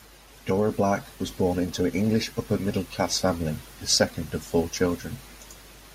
Dora Black was born into an English upper-middle-class family, the second of four children.